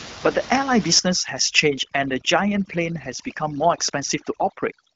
but the airline business has changed and the giant plane has become more expensive to operate